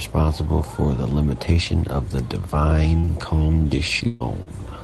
responsible for the limitation of the divine condition.